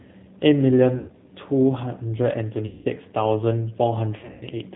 eight million two hundred and twenty six thousand four hundred and eight